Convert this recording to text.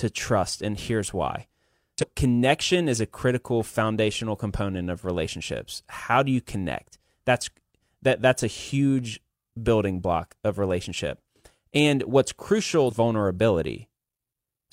to trust and here's why. So, connection is a critical foundational component of relationships. How do you connect? That's that that's a huge building block of relationship. And what's crucial vulnerability.